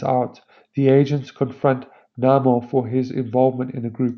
out, the Agents confront Namor for his involvement in the group.